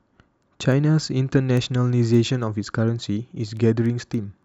China's internationalisation of its currency is gathering steam